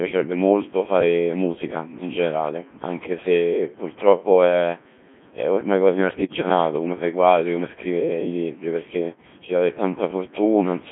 piacerebbe molto fare musica in generale, anche se purtroppo è, è ormai quasi un artigianato, come fa i quadri, come scrive i libri, perché ci deve tanta fortuna,